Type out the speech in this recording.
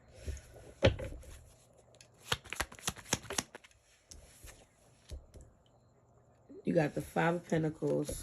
You got the Five of Pentacles